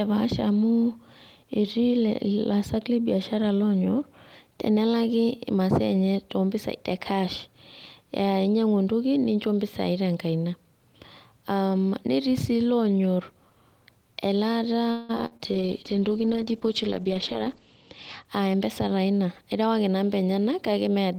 Epaasha amu etii laasak lebiashara oyok tenelakwa nelaki masaa enye te cash aa inyangu entoki nincho mpisai tenkaina ketii si lonyor elaata tentoki naji poochi la biashara irelewaki namba enyenak kake ma